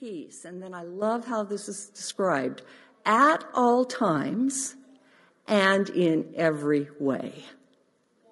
peace." And then I love how this is described, at all times and in every way.